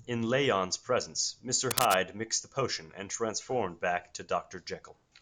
In Lanyon's presence, Mr. Hyde mixed the potion and transformed back to Doctor Jekyll.